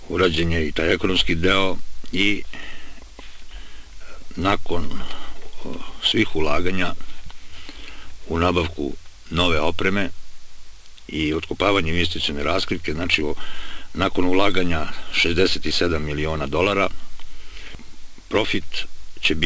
urađen je i taj ekonomski deo i nakon svih ulaganja u nabavku nove opreme i otkopavanje investicijne raskrivke, znači nakon ulaganja 67 miliona dolara, profit će